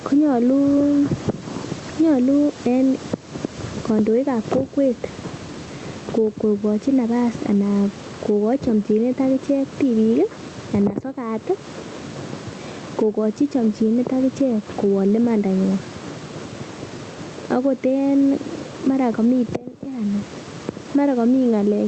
konyolu en kandoikab kokwet kokoi nafas anan kokoi chamchinet tibik anan sokat ih kokochi chamchinet kowolu imanda nywan akot en mara komiten